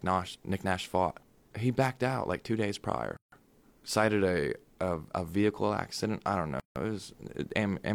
Nash Nick Nash fought he backed out like two days prior, cited a a, a vehicle accident. I don't know. It was am,